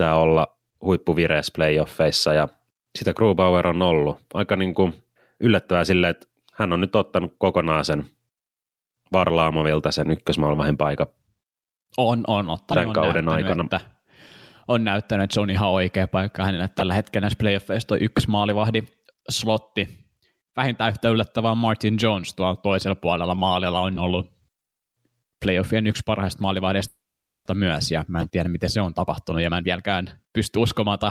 olla huippuvireessä playoffeissa ja sitä Grubauer on ollut. Aika niin kuin yllättävää silleen, että hän on nyt ottanut kokonaan sen Varlaamovilta sen ykkösmaalivahdin paikan. On, on ottanut. Tämän on kauden aikana. Että on näyttänyt, että se on ihan oikea paikka hänelle tällä hetkellä näissä playoffeissa toi yksi maalivahdi slotti. Vähintään yhtä yllättävää Martin Jones tuolla toisella puolella maalilla on ollut playoffien yksi parhaista maalivahdeista myös, ja mä en tiedä, miten se on tapahtunut, ja mä en vieläkään pysty uskomaan tai